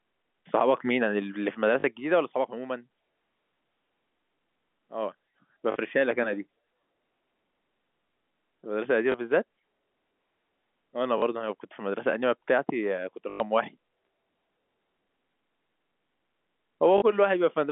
صحابك مين يعني اللي في المدرسة الجديدة ولا صحابك عموما اه بفرشها لك انا دي المدرسة القديمة بالذات وانا برضه أنا كنت في المدرسة القديمة بتاعتي آه، كنت رقم واحد هو كل واحد بيبقى في